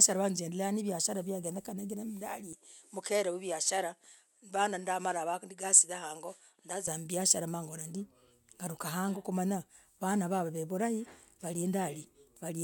mb genekanayali. kuviasharah, mkere waviashalah. vanandamalah, igasii ne yangoo. Sasa. zaziza mbiasharah nagolah. ndio. vanaa. Vaa. wavee. vulai, walindah. lii. walinda.